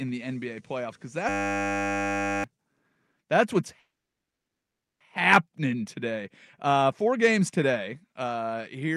in the NBA playoffs because that's That's what's happening today. Uh, four games today. Uh, here